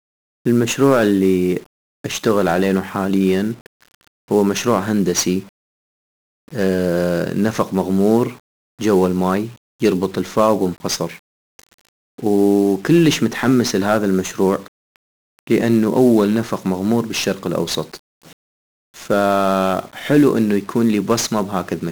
المشروع الي اشتغل علينو حالياً هو مشروع هندسي، نفق مغمور جوا الماي يربط الفاو بام قصر - وكلش متحمس لها المشروع لانو أول نفق مغمور بالشرق الأوسط ، فحلو انو يكونلي بصمة بهكذ